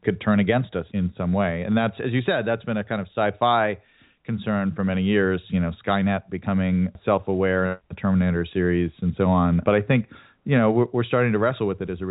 could turn against us in some way and that's as you said that's been a kind of sci-fi concern for many years you know skynet becoming self-aware terminator series and so on but i think you know we're, we're starting to wrestle with it as a